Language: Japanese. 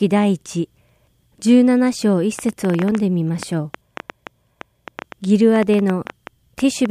記第一、17章1節を読んでみましょう。ギルアデのティシュ